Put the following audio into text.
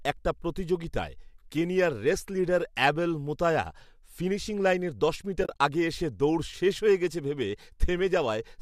একটা প্রতিযোগিতায় কেনিয়ার race leader Abel Mutai finishing লাইনের দশ মিটার আগে এসে দৌড় শেষ হয়ে গেছে ভেবে থেমে যাওয়ায়